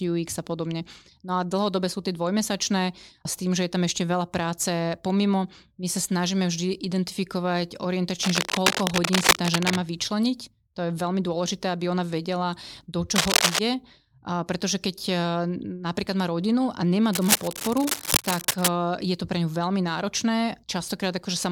UX a podobne. No a dlhodobé sú tie dvojmesačné s tým, že je tam ešte veľa práce pomimo. My sa snažíme vždy identifikovať orientačne, že koľko hodín si tá žena má vyčleniť. To je veľmi dôležité, aby ona vedela, do čoho ide. Pretože keď eh, napríklad má rodinu a nemá doma podporu, tak e, je to pre ňu veľmi náročné. Častokrát akože sa